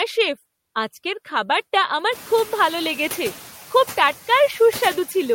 Chef, আজকের খাবারটা আমার খুব ভালো লেগেছে। খুব টাটকা আর সুস্বাদু ছিল।